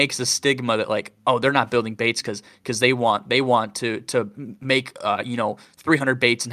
makes a stigma that like oh they're not building baits because because they want they want to to make uh, you know 300 baits and